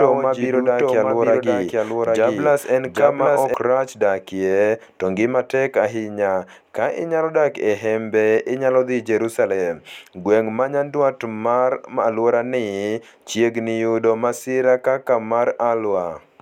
kawo ji duto ma biro dak e alworagi. " "Jarabulus en kama ok rach dakie, to ngima tek ahinya. " "Ka inyalo dak e hembe inyalo dhi Jerusalem. " "Gweng' ma nyandwat mar alworani chiegni yudo masira kaka mar Al-Waer".